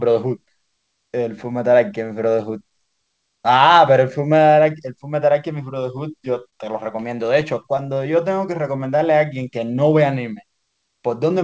Brotherhood, el Fullmetal Alchemist Brotherhood. Ah, pero el Fullmetal, Al- el Fullmetal Alchemist Brotherhood yo te lo recomiendo. De hecho, cuando yo tengo que recomendarle a alguien que no ve anime, ¿por dónde